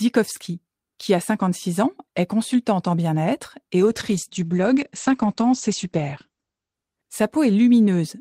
Dzikowski, qui à 56 ans est consultante en bien-être et autrice du blog 50 ans c'est super. Sa peau est lumineuse